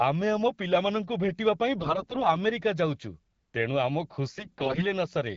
ଆମେ ଆମ ପିଲାମାନଙ୍କୁ ଭେଟିବା ପାଇଁ ଭାରତରୁ ଆମେରିକା ଯାଉଚୁ, ତେଣୁ ଆମ ଖୁସି କହିଲେ ନସରେ ।